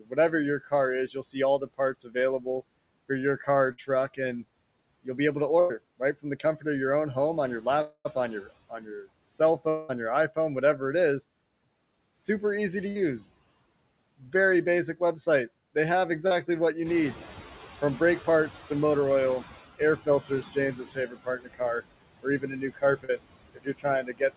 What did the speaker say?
whatever your car is. You'll see all the parts available for your car, truck, and you'll be able to order right from the comfort of your own home on your laptop, on your on your cell phone, on your iPhone, whatever it is. Super easy to use. Very basic website. They have exactly what you need from brake parts to motor oil, air filters, James's favorite part in a car, or even a new carpet if you're trying to get things a